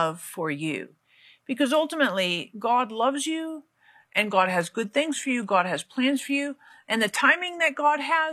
for you. Because ultimately, God loves you and God has good things for you. God has plans for you. And the timing that God has,